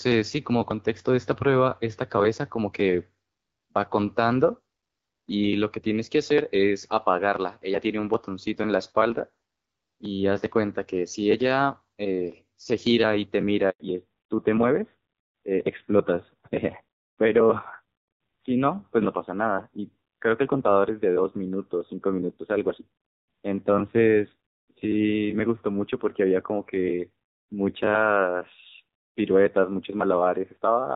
sí, como contexto de esta prueba, esta cabeza como que va contando y lo que tienes que hacer es apagarla. Ella tiene un botoncito en la espalda y haz de cuenta que si ella eh, se gira y te mira y es- tú te mueves, eh, explotas. Pero si no, pues no pasa nada. Y creo que el contador es de dos minutos, cinco minutos, algo así. Entonces, sí me gustó mucho porque había como que muchas piruetas, muchos malabares, estaba